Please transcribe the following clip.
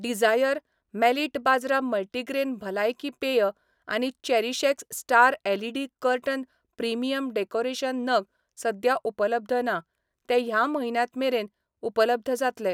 Dzire, मेलिट बाजरा multigrain भलायकी पेय आनी चेरीशएक्स star LED curtain premium decoration नग सद्या उपलब्ध ना, ते ह्या मह्यन्यांत मेरेन उपलब्ध जातले.